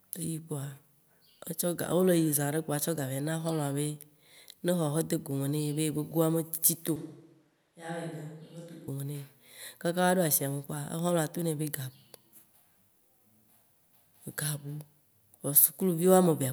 wo le yi kpoa, etsɔ ga wo le yi zã ɖe kpoa, etsɔ ga va yi na xɔ̃lɔ̃a be ne xɔ xɔ de gome me ne yi be ye be goa me tito ya va yi gẽ, ne tsɔ do gome ne yi. Kaka woa ɖo asia me kpoa, exɔ̃lɔ̃ to nɛ be ga bu. Ga bu, vɔ sukuluvi woa ame evea